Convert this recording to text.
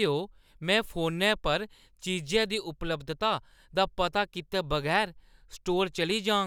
ओ ऐ में फोनै पर चीजै दी उपलब्धता दा पता कीते बगैर स्टोर चली जाङ।